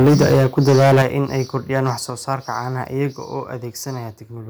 Beeralayda ayaa ku dadaalaya in ay kordhiyaan wax soo saarka caanaha iyaga oo adeegsanaya tignoolajiyada.